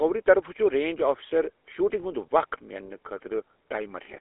کھوورِ طرفہٕ چُھ رینٛج اَفسَر شوٗٹِنٛگ ہنٛد وق مینٛنہٕ خٲطرٕ ٹایِمر